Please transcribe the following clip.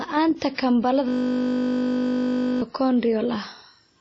La'aanta kambalada mitochondrial ah.